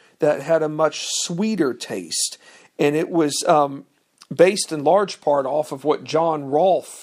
that had a much sweeter taste. And it was um, based in large part off of what John Rolfe